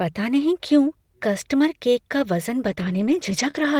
पता नहीं क्यों, कस्टमर केक का वज़न बताने में झिझक रहा